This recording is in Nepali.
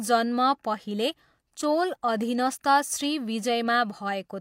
जन्म पहिले चोल अधिनस्थ श्रीविजयमा भएको